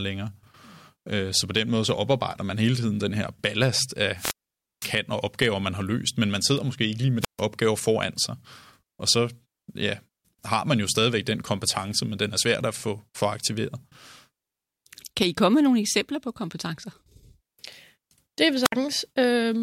længere. Øh, så på den måde så oparbejder man hele tiden den her ballast af, kan og opgaver, man har løst, men man sidder måske ikke lige med opgave foran sig. Og så ja, har man jo stadigvæk den kompetence, men den er svært at få, få aktiveret. Kan I komme med nogle eksempler på kompetencer? Det er vi sagtens. Øh,